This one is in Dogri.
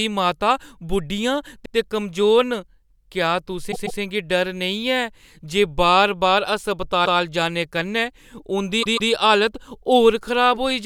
माता बुड्ढियां ते कमजोर न, क्या तुसें गी डर नेईं ऐ जे बार-बार अस्पताल जाने कन्नै उंʼदी हालत होर खराब होई